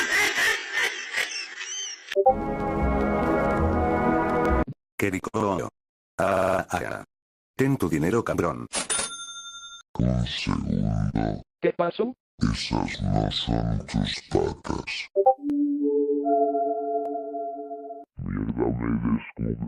¡Qué Ah, ah, ah. Ten tu dinero, cabrón. Un segundo. ¿Qué pasó? Esas no son tus patas. Mierda, me descubriste.